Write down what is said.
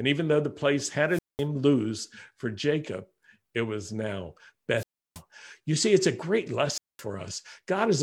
And even though the place had name, Luz, for Jacob, it was now Bethel. You see, it's a great lesson for us. God is